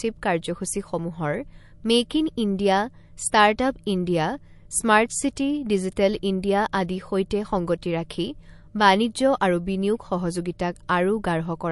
কাৰ্যসূচীসমূহৰ make in India, startup India, smart city, digital India আদি সৈতে সংগতি ৰাখি বাণিজ্য আৰু বিনিয়োগ সহযোগিতাক আৰু গাঢ়